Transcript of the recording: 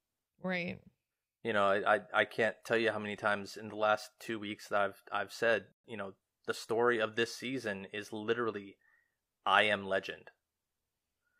Right. You know, I, I I can't tell you how many times in the last two weeks that I've I've said, you know, the story of this season is literally I am legend.